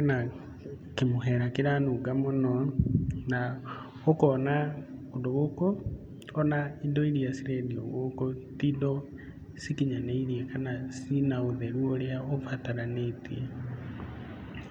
kwĩna kĩmũhera kĩranunga mũno na ũkona kũndũ gũkũ ona indo irĩa cirendio gũkũ, ti indo cikinyanĩirie kana cina ũtheru ũrĩa ũbataranĩtie.